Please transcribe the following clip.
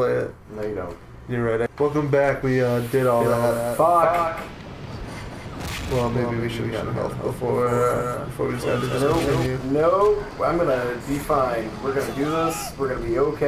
play it. No, you don't. You're right. Welcome back. We uh, did all that. Fuck. Well, maybe we should have gotten health before uh, before we decided to just nope. continue. No, I'm gonna be fine. We're gonna do this. We're gonna be